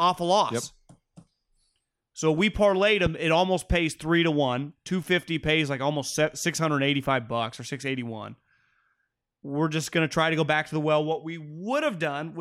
awful loss. Yep. So we parlayed them. It almost pays three to one. Two fifty pays like almost six hundred eighty-five bucks or six eighty-one. We're just going to try to go back to the well. What we would have done